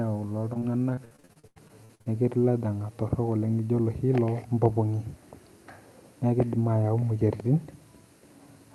neyau iloltung'anak neketii ilojang'ak torrok oleng lijo iloshi lompopong'i niakidim ayau imoyiaritin